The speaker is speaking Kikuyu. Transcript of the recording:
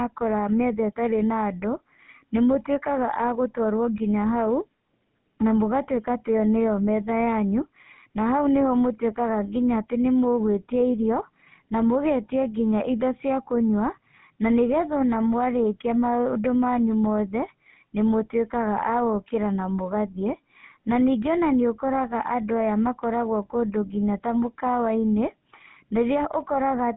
akora metha ĩtarĩ na andũ, nĩ mũtuĩkaga a gũtwarwo nginya hau, na mũgatuĩka atĩ ĩyo nĩyo metha yanyu. Na hau nĩho mũtuĩkaga nginya atĩ nĩ mũgũĩtia irio, na mũgetia nginya indo cia kũnyua, na nĩgetha ona mwarĩkia maũndũ manyu mothe, nĩ mũtuĩkaga a gũkĩra na mũgathiĩ. Na ningĩ ona nĩ ũkoraga andũ aya makoragwo kũndũ nginya ta mũkawa-inĩ, rĩrĩa ũkoraga